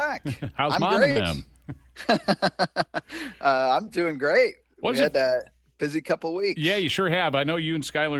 Welcome back. How's I'm mom great. and uh, I'm doing great. What we had a busy couple weeks. Yeah, you sure have. I know you and Skylar